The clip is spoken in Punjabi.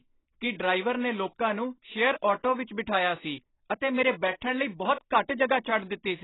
ਕਿ ਡਰਾਈਵਰ ਨੇ ਲੋਕਾਂ ਨੂੰ ਸ਼ੇਅਰ ਆਟੋ ਵਿੱਚ ਬਿਠਾਇਆ ਸੀ ਅਤੇ ਮੇਰੇ ਬੈਠਣ ਲਈ ਬਹੁਤ ਘੱਟ ਜਗ੍ਹਾ ਛੱਡ ਦਿੱਤੀ